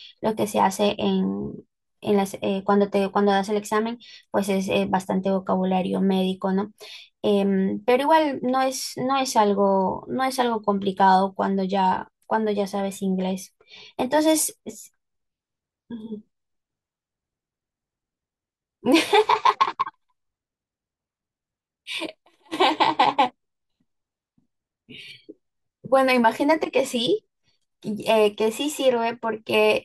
lo que se hace en, en las, eh, cuando te, cuando das el examen, pues es eh, bastante vocabulario médico, ¿no? Em, pero igual no es, no es algo, no es algo complicado cuando ya, cuando ya sabes inglés. Entonces, es- bueno, imagínate que sí, eh, que sí sirve porque,